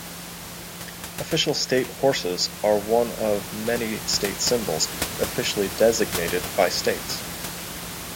Official state horses are one of many state symbols officially designated by states.